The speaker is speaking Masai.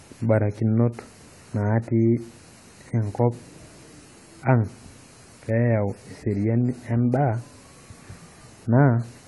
barakinot natii enkop aang peyau eseriani endaa na